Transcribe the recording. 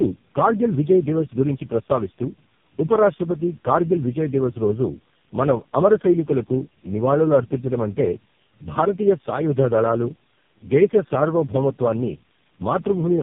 కార్గిల్ విజయ దివస్ గురించి ప్రస్తావిస్తూ ఉపరాష్ట్రపతి కార్గిల్ విజయ్ దివస్ రోజు మనం అమర సైనికులకు నివాళులర్పించడమంటే, భారతీయ సాయుధ దళాలు దేశ సార్వభౌమత్వాన్ని, మాతృభూమి